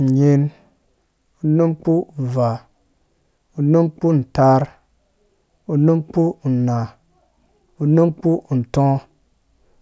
unyin, unum kpu uvaa, unum kpu ntaarh, num kpu naa, unum kpu ntɔɔ,